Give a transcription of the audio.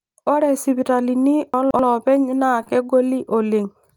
Ore sipitalini olopeny naa kegoli oleng.